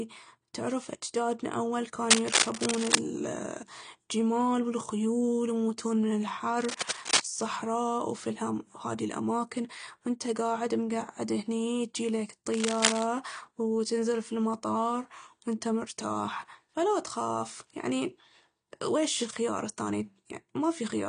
تعرف أجدادنا أول كانوا يركبون ال- الجمال والخيول ويموتون من الحر في الصحراء وفي اله- في هاذي الأماكن. وانته قاعد مقعد هني تجي ليك الطيارة وتنزل في المطار وانته مرتاح. فلا تخاف، يعني ويش الخيار الثاني؟ ما في خيار